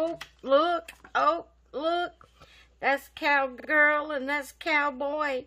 oh, look, oh, look. That's cowgirl and that's cowboy.